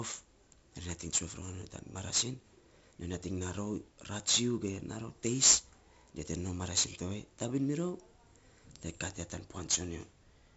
rof. Rof nating tsuef ronyo tan marasin, nyo nating naa rou ratsiu ge naa rou teis, nyo te nom marasin tovei tabin mirou nyo te kat ya tan puan tsonyo.